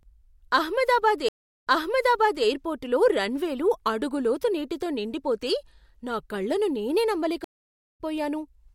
అహ్మదాబాద్ ఎయిర్పోర్టులో రన్వేలు అడుగు లోతు నీటితో నిండిపోతే నా కళ్ళను నేనే నమ్మలేకపోయాను.